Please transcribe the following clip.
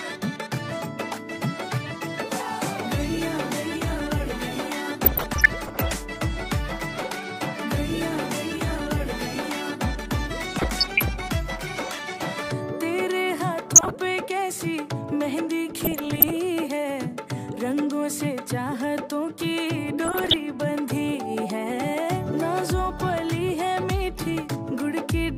मेहंदी खिली है रंगों से चाहतों की डोरी बंधी है नाजों पली है मीठी गुड़ की